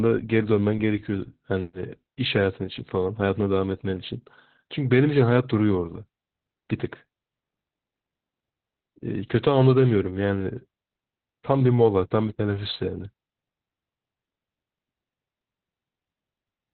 geri dönmen gerekiyor. Hani iş hayatın için falan hayatına devam etmen için. Çünkü benim için hayat duruyor orada bir tık. E, kötü anlamda demiyorum yani tam bir mola tam bir teneffüs yani.